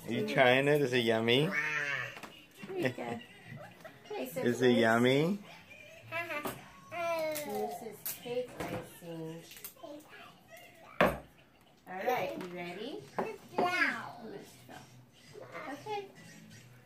Are you trying it? Is it yummy? Is it yummy? This is cake icing. Alright, you ready? Okay.